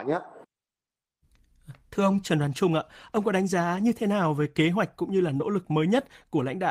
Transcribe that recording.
nhất. Thưa ông Trần Đoàn Trung ạ, ông có đánh giá như thế nào về kế hoạch cũng như là nỗ lực mới nhất của lãnh